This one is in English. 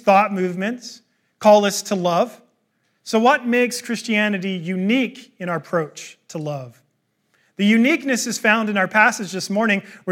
thought movements call us to love. So, what makes Christianity unique in our approach to love? The uniqueness is found in our passage this morning where